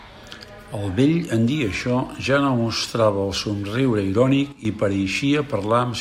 El vell, en dir açò, ja no mostrava el somriure irònic i pareixia parlar amb